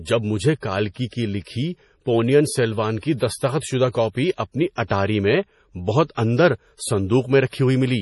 جب مجھے کالکی کی لکھی پونین سیلوان کی دستخط شدہ کاپی اپنی اٹاری میں بہت اندر صندوق میں رکھی ہوئی ملی!